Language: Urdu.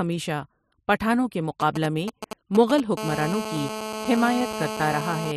ہمیشہ پٹھانوں کے مقابلہ میں مغل حکمرانوں کی حمایت کرتا رہا ہے